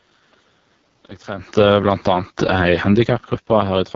Jeg trente blant annet ei handikap-gruppe her i